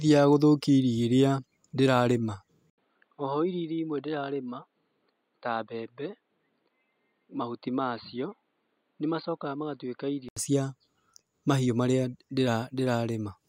matithiaga gũthũkia irio iria ndĩrarĩma. Oho irio iria imwe ndĩrarĩma, ta mbembe, mahuti macio, nĩmacokaga magatuĩka irio cia mahiũ marĩa ndĩrarĩma.